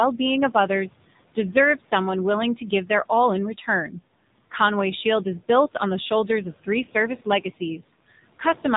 well being of others deserve someone willing to give their all in return. Conway Shield is built on the shoulders of three service legacies customizing